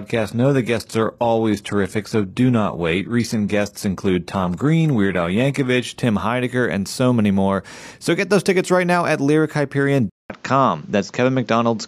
podcast know, the guests are always terrific, so do not wait. Recent guests include Tom Green, Weird Al Yankovic, Tim Heidecker, and so many more. So get those tickets right now at lyrichyperion.com. That's Kevin McDonald's